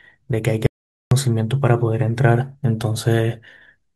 de que hay que conocimiento para poder entrar. Entonces,